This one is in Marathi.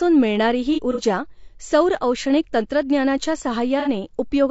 मिळणारी ही ऊर्जा सौरऔष्णिक तंत्रज्ञानाच्या साहाय्याने उपयोगात